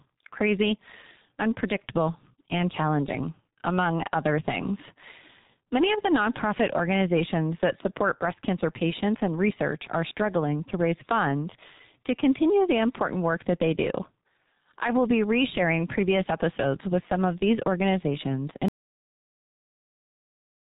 crazy, unpredictable, and challenging, among other things. Many of the nonprofit organizations that support breast cancer patients and research are struggling to raise funds to continue the important work that they do. I will be resharing previous episodes with some of these organizations in